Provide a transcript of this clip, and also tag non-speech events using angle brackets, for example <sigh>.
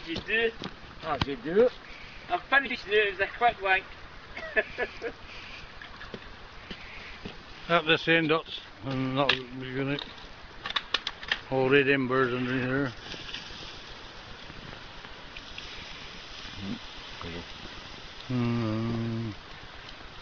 you do. As you do. I finished it, it was a quick wank. <laughs> up the same dots and not unit all red embers underneath there mm,